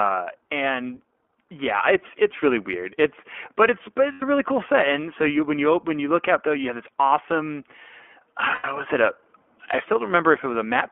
uh, and yeah, it's it's really weird. It's but it's but it's really cool set. And so you when you when you look out though, you have this awesome. Uh, was it a? I still don't remember if it was a map